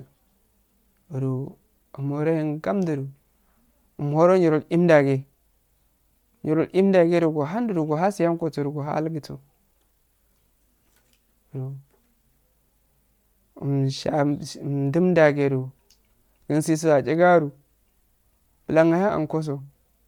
wene ngamdudu wehan niro il-ilm daghe umhoro niro im-daghe niro imdagha doh gohandudu gohasiyango sodu gohan algusso umdulmdaghedo gum ssishm atsisayodu bulan ayaanko-tso